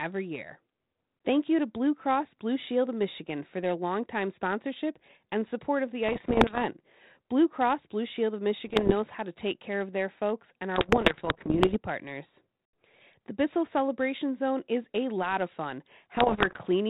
every year. Thank you to Blue Cross Blue Shield of Michigan for their longtime sponsorship and support of the Iceman event. Blue Cross Blue Shield of Michigan knows how to take care of their folks and are wonderful community partners. The Bissell Celebration Zone is a lot of fun. However, cleaning